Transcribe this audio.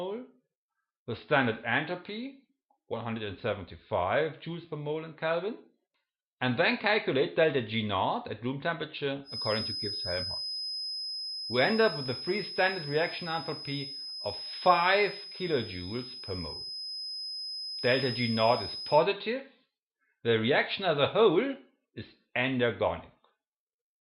mole. The standard entropy, 175 joules per mole in Kelvin. And then calculate delta G naught at room temperature according to Gibbs-Helmholtz. We end up with a free standard reaction enthalpy of 5 kilojoules per mole. Delta G naught is positive. The reaction as a whole is endergonic.